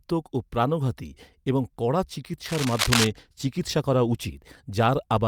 মারাত্মক ও প্রাণঘাতি এবং কড়া চিকিৎসার মাধ্যমে চিকিৎসা করা উচিত, যার আবার